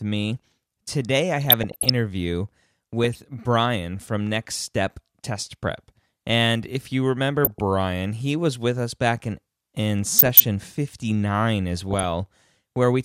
me. Today, I have an interview with Bryan from Next Step Test Prep. And if you remember Bryan, he was with us back in, in session 59 as well, where we